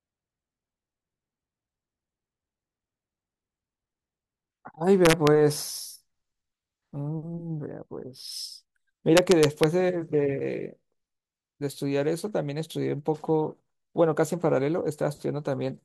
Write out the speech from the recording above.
ay, vea, pues. Mm, vea, pues. Mira que después de, de- de estudiar eso, también estudié un poco, bueno, casi en paralelo, estaba estudiando también